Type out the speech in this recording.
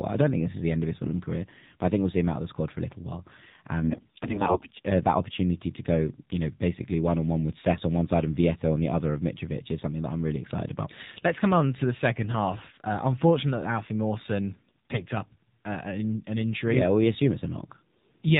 while. I don't think this is the end of his Fulham career, but I think we'll see him out of the squad for a little while. And I think that op- uh, that opportunity to go, you know, basically one on one with Sess on one side and Vieto on the other of Mitrovic is something that I'm really excited about. Let's come on to the second half. Uh, unfortunate that Alfie Mawson picked up uh, an, an injury. Yeah, we assume it's a knock. Yeah,